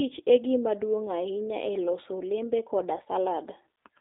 Kiche gima duong' ahinya e loso olembe koda salad.